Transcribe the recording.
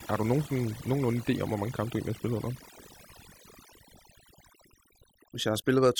har du nogen, sådan, nogenlunde idé om, hvor mange kampe du egentlig har spillet under? Hvis jeg har spillet været